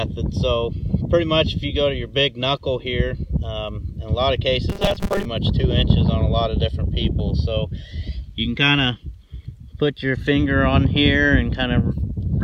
method so pretty much if you go to your big knuckle here um, in a lot of cases that's pretty much two inches on a lot of different people so you can kind of put your finger on here and kind of